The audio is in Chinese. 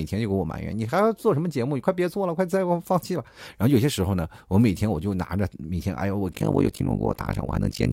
天就给我埋怨，你还要做什么节目？你快别做了，快再给我放弃吧。然后有些时候呢，我每天我就拿着，每天哎呦，我天，我有听众给我打赏，我还能坚